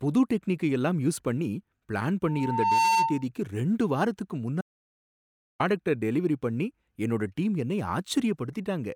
புது டெக்னிக்கை எல்லாம் யூஸ் பண்ணி, பிளான் பண்ணியிருந்த டெலிவரி தேதிக்கு ரெண்டு வாரத்துக்கு முன்னாலேயே புராடக்ட்ட டெலிவரி பண்ணி என்னோட டீம் என்னை ஆச்சரியப்படுத்திட்டாங்க.